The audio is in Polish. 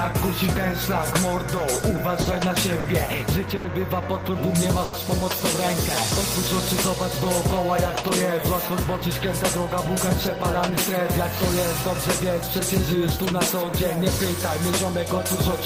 jak kusi ten szlak Mordo, uważaj na siebie Życie bywa potrubą, nie masz pomocną rękę Otwórz oczy, zobacz dookoła jak to jest Łatwo zboczyć, kręta droga, buchem przepalany stres Jak to jest, dobrze wiesz przecież żyjesz tu na co dzień Nie pytaj mnie ziomek, otwórz oczy